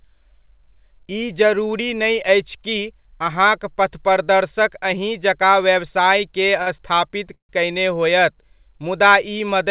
ई जरूरी नै अछि कि अहाँक पथप्रदर्शक अहिँक जकाँ व्यवसाय के स्थापना कयने होयत मुदा ई